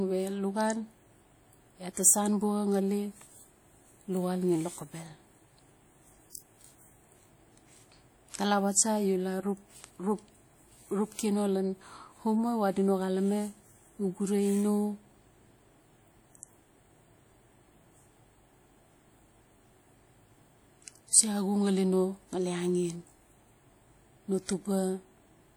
we luxal ya ta san buxa ngali luxal xen lokobel. Talawa cha yu la ruprup rupki no lan uma u adi no ngali axen no tuba,